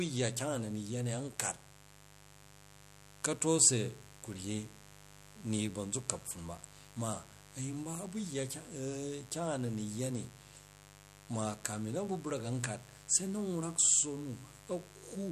yya kyang a na̱ nu yya ni an kat, kato se ku̱ ryyi ni ba nzuk ka̱pffun ba ma a̱yin ba a bu̱ yya kyang a nanu yya ni ma kanun na bu̱ brak an kat se nan wrak sso mnu a̱ kkwu